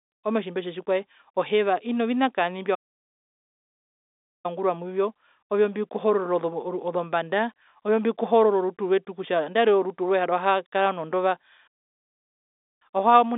omotjimbe tjotjikwaye? Oheva ina ovina kaani mbya ungurwa muyo ovyo mbi kohorora ozombanda, ovyo mbikohorora orutu rwetu kutja andarire orutu rwee aruhakara nondova, ohamunika